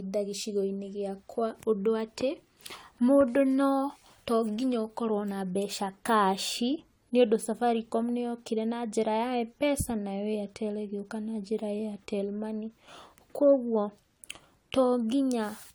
gĩcigo-inĩ gĩakwa ũndũ atĩ, mũndũ no tongĩnya ũkorwo na mbeca cash, nĩũndũ Safaricom nĩ yokire na njĩra ya Mpesa, nayo Airtel ĩ gĩũka na njĩra ya Airtel Money, kuogwo tonginya